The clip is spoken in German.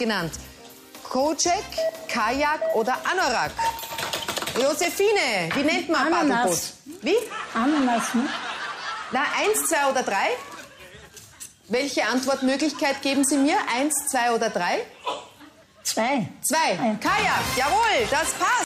genannt? Kojak, Kajak oder Anorak? Josephine, wie nennt man Ananas. Paddelboot? Wie? Ananas. Ne? Na, eins, zwei oder drei? Welche Antwortmöglichkeit geben Sie mir? Eins, zwei oder drei? Zwei. Zwei. Ein. Kajak, jawohl, das passt.